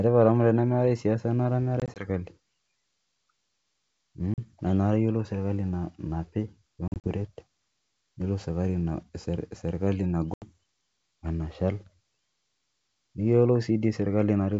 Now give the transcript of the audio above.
enetipat amu tenemeetae siasa enata meetae sirkali naa enakata eyiolou sirkali napii peyiolou sirkali nagol wee nashal niyiolou sirkali natii